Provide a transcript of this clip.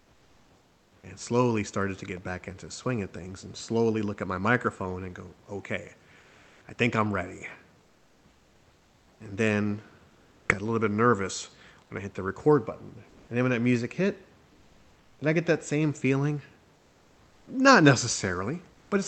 And slowly started to get back into swinging things and slowly look at my microphone and go, okay, I think I'm ready. And then got a little bit nervous when I hit the record button. And then when that music hit, did I get that same feeling? Not necessarily, but it's